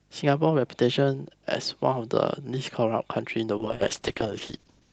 Singapore's reputation as one of the least corrupt countries in the world has taken a hit